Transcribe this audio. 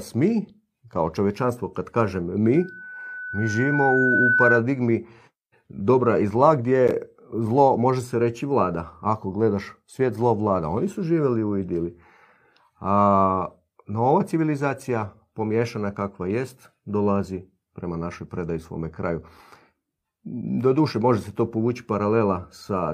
mi, kao čovečanstvo kad kažem mi, mi živimo u, paradigmi dobra i zla gdje zlo može se reći vlada. Ako gledaš svijet zlo vlada. Oni su živjeli u idili. A, no ova civilizacija pomiješana kakva jest dolazi prema našoj predaji svome kraju. Doduše može se to povući paralela sa,